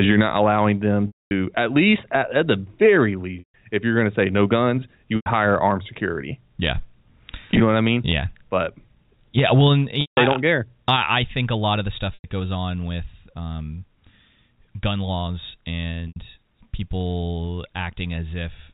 you're not allowing them to, at least, at, at the very least, if you're going to say no guns, you hire armed security. Yeah. You know what I mean? Yeah. But. Yeah, well, and, eh, they I, don't care. I, I, think a lot of the stuff that goes on with um, gun laws and people acting as if